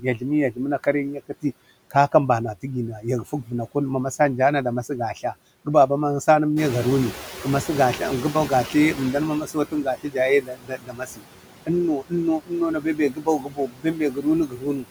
yajləmina kareŋi a təpi. Kaka əmbana təna ma masn jana da masi gatla, gəba masannyem, ga rani. gəba gatla əmdan ma masatvatən gatla jaye da masi. Ʒmno ənno na ga ɗabdi, ga runi, gaɗabbdi ga runi,